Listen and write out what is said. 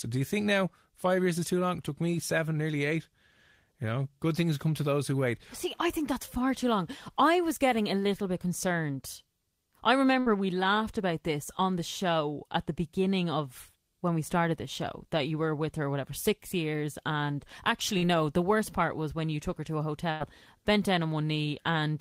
Do you think now five years is too long? It took me seven, nearly eight. You know, good things come to those who wait. See, I think that's far too long. I was getting a little bit concerned. I remember we laughed about this on the show at the beginning of when we started this show that you were with her whatever six years and actually no the worst part was when you took her to a hotel bent down on one knee and